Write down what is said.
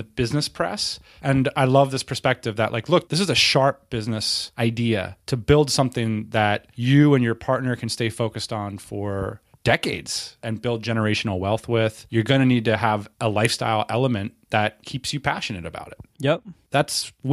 the business press. And I love this perspective that, like, look, this is a sharp business idea to build something that you and your partner can stay focused on for decades and build generational wealth with. You're going to need to have a lifestyle element that keeps you passionate about it. Yep. That's